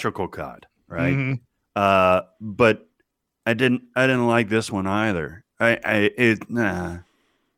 cut, right? Mm-hmm. Uh, but I didn't I didn't like this one either. I I it nah.